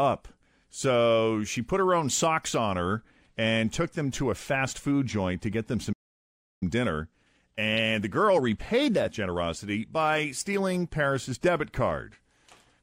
up. So she put her own socks on her and took them to a fast food joint to get them some dinner. And the girl repaid that generosity by stealing Paris's debit card.